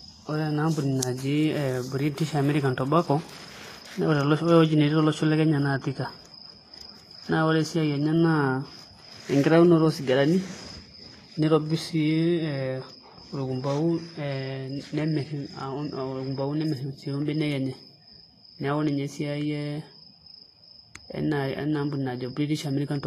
Ore ena ampuni naji British American Tobacco ore ewueji netii tolosho le Kenya naa Thika naa ore esiai enye naa enkitaunoto oo sigarani, nitobirr sii ee orkumbau nemirr orkumbau nemirr sii ombenek enye, neeku ninye esiai ee ena ampuni najo British American